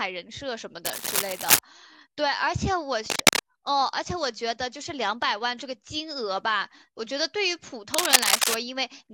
海人设什么的之类的。对，而且我是，哦，而且我觉得就是两百万这个金额吧，我觉得对于普通人来说，因为你